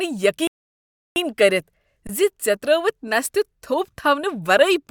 نہٕ یقین کٔرتھ ز ژےٚ ترٛٲوتھ نستہِ تھوٚپ تھونہٕ ورٲے